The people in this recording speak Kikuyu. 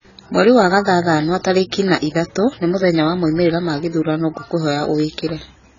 mweri wa gathathanwa tarĩki na ithatũ nĩ mũthenya wa moimĩrĩra ma gĩthurano ngũkwĩhoya ũwĩkĩre